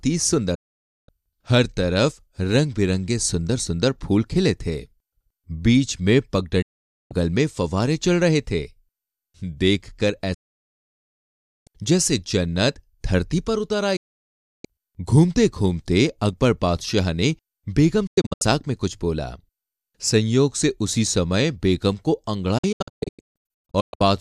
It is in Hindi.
ही सुंदर हर तरफ रंग बिरंगे सुंदर सुंदर फूल खिले थे बीच में पगडंडी बगल में फवारे चल रहे थे देखकर ऐसा जैसे जन्नत धरती पर उतर आई घूमते घूमते अकबर बादशाह ने बेगम से मजाक में कुछ बोला संयोग से उसी समय बेगम को अंगड़ाई आ गई और